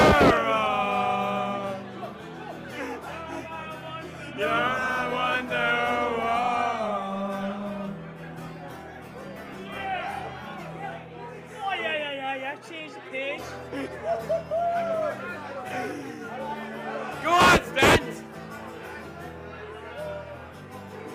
You're wonder wall. Yeah. Oh, yeah, yeah, yeah, yeah. Change the page. Go on, Spence!